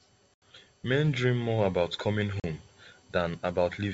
"Men dream more about coming home than about leaving,"